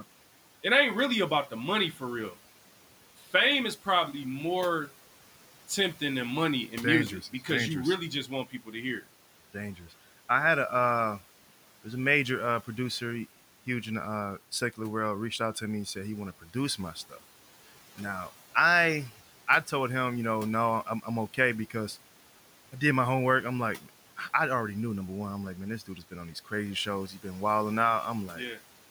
It ain't really about the money for real. Fame is probably more tempting than money in music because you really just want people to hear it. It's dangerous. I had a uh it was a major uh producer huge in the uh, secular world reached out to me and said he want to produce my stuff. Now, I I told him, you know, no, I'm, I'm okay because I did my homework. I'm like, I already knew number one. I'm like, man, this dude has been on these crazy shows. He's been wilding out. I'm like, yeah.